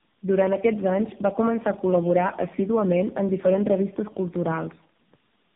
Durant aquests anys va començar a col·laborar assíduament en diferents revistes culturals.